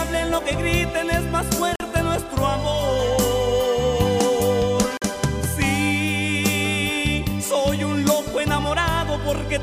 hablen, lo que griten, es más fuerte nuestro amor.